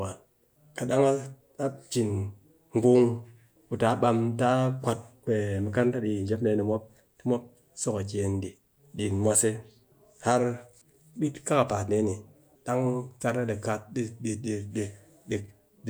kwan. Kat dang a cin ngung, ku taa bam, taa kwat makaranta ɗi yi njep dee ni mop, tɨ mop so kɨken ɗi, dikin mwase har ɓit kakapaat dee ni, dang sar na ɗi kat